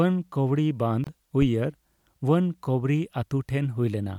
ᱚᱣᱟᱱᱠᱚᱵᱲᱤ ᱵᱟᱸᱫᱷ (ᱩᱭᱭᱟᱨ) ᱳᱣᱟᱱᱠᱚᱵᱨᱤ ᱟᱛᱳ ᱴᱷᱮᱱ ᱦᱩᱭ ᱞᱮᱱᱟ ᱾